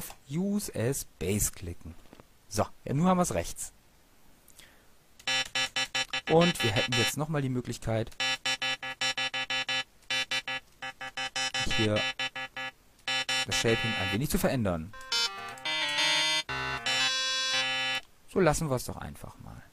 auf Use as Base klicken. So, ja, nun haben wir es rechts. Und wir hätten jetzt nochmal die Möglichkeit, hier das Shaping ein wenig zu verändern. So lassen wir es doch einfach mal.